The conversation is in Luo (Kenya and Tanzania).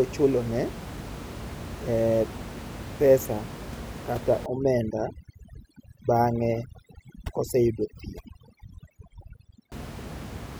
chulo ne pesa kata omenda, bang'e koseyudo thieth.